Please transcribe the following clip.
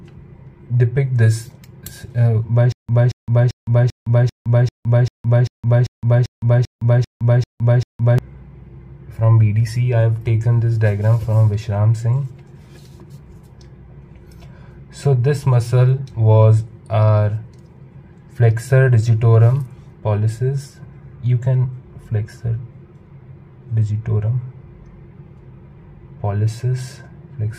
depict this uh, by from BDC I have taken this diagram from Vishram Singh so this muscle was our flexor digitorum pollicis you can flexor digitorum pollicis flexor